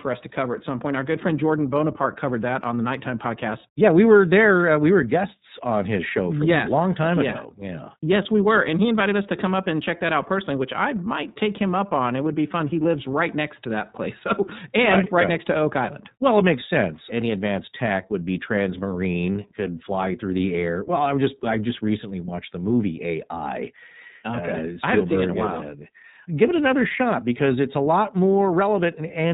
for us to cover at some point. Our good friend Jordan Bonaparte covered that on the Nighttime podcast. Yeah, we were there. Uh, we were guests on his show for yes. that long long time yeah. ago. Yeah. Yes, we were. And he invited us to come up and check that out personally, which I might take him up on. It would be fun. He lives right next to that place. So, and right, right, right. next to Oak Island. Well, it makes sense. Any advanced tech would be transmarine, could fly through the air. Well, I just I just recently watched the movie AI. Okay. Uh, I haven't seen it in a while. And, give it another shot because it's a lot more relevant and, and